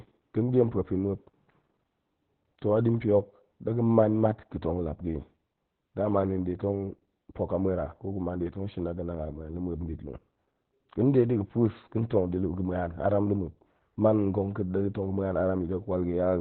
ga̱n ɗiem puo pin muop, toh a ɗi npe hok ɗe ga̱ man mat ga̱ tong lap ga̱ i. dama ni nɗe tong pa̱ek a ma̱er a kokuma ni ɗe tong shin a ga̱nang a, ma̱an nɓitlung. ga̱n ɗe ɗi ga̱ pa̱es, ga̱ tong ɗi ga̱ ma̱an aram luu muop, man gong ka̱a̱t ɗe ga̱ tong ga̱ ma̱an aram i ga̱ kwal ga̱ yin ai ga̱